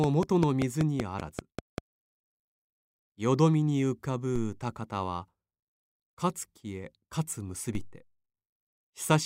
も元の水にあらずよどみに浮かぶ歌方はかつ木へかつ結びて久し